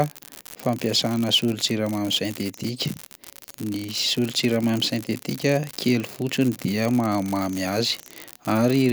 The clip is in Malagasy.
fampiasana solon-tsiramamy sentetika: ny solon-tsiramamy sentetika kely fotsiny dia mahamamy azy; ary